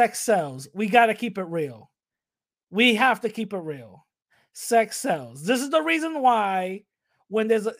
sells we got to keep it real we have to keep it real sex sells this is the reason why when there's a